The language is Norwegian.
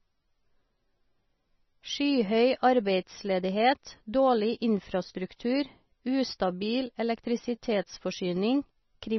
Skyhøy arbeidsledighet, dårlig infrastruktur, ustabil elektrisitetsforsyning,